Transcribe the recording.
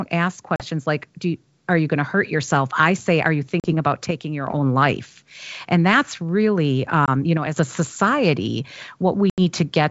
ask questions like, "Do are you going to hurt yourself? I say, are you thinking about taking your own life? And that's really, um, you know, as a society, what we need to get